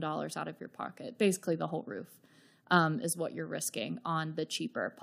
dollars out of your pocket. Basically, the whole roof um, is what you're risking on the cheaper